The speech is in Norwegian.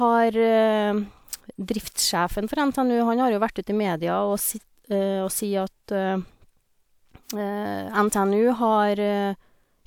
har driftssjefen for NTNU, han har jo vært ut i media og si og sier at NTNU har